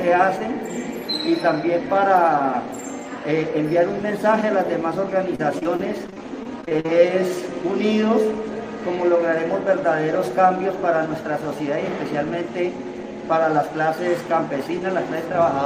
se hacen y también para eh, enviar un mensaje a las demás organizaciones que es unidos como lograremos verdaderos cambios para nuestra sociedad y especialmente para las clases campesinas, las clases trabajadoras